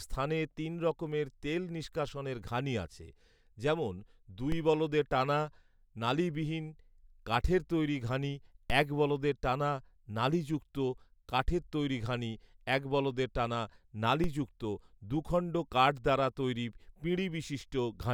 স্থানে তিন রকমের তেল নিষ্কাশনের ঘানি আছে, যেমন, দুই বলদে টানা, নালিবিহীন, কাঠের তৈরি ঘানি; এক বলদে টানা, নালিযুক্ত, কাঠের তৈরি ঘানি; এক বলদে টানা, নালিযুক্ত, দুখন্ড কাঠ দ্বারা তৈরি পিঁড়িবিশিষ্ট